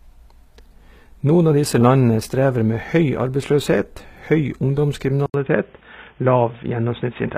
Noen av disse landene strever med høy arbeidsløshet , høy ungdomskriminalitet, lav gjennomsnittsinntekt.